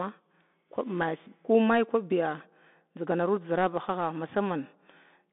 maikuba sugani komi kubbiya zingaru dizarabahaga